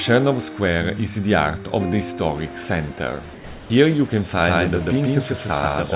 Prešernov Square is the heart of the historic center. Here you can find the pink facade of the